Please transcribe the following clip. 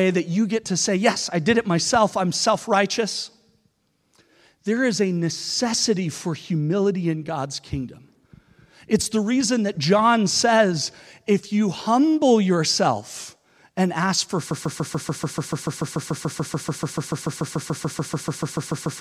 that you get to say, Yes, I did it myself, I'm self righteous? There is a necessity for humility in God's kingdom. It's the reason that John says, if you humble yourself and ask for